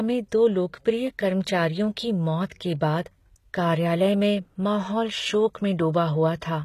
में दो लोकप्रिय कर्मचारियों की मौत के बाद कार्यालय में माहौल शोक में डूबा हुआ था।